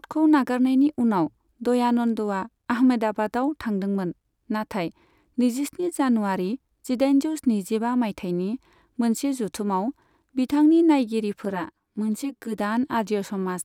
नागारनायनि उनाव, दयानन्दआ अहमदाबादआव थांदोंमोन, नाथाय नैजिस्नि जानुवारि जिदाइनजौ स्निजिबा मायथाइनि मोनसे जथुमाव बिथांनि नायगिरिफोरा मोनसे गोदान आर्य समाज